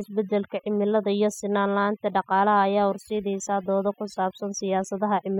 isbeddelka cimilada iyo sinnaan la'aanta dhaqaalaha ayaa horseedaysa doodo ku saabsan siyaasadaha